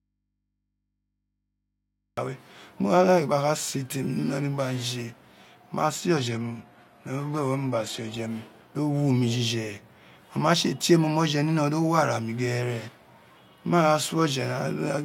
ka ghan we mo ka like gba se demi ni iloli gha je, ma se temi mo wa gbewo ni gba se oje mi dọ wu mi jije ọ ma tse unin tie mó mó je ni nó, do wo ara mi ghere maa ra oje, ghan a wa